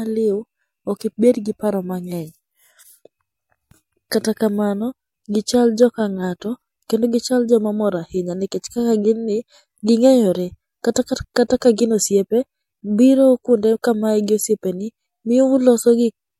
maliw, ok ibed gi paro mang'eny. Kata kamano gichal joka ng'ato kendo gichal joma mor ahinya nikech kaka gin ni ging'eyore. Kata ka gin osiepe, biro kuonde makamae gi osiepeni miyo uloso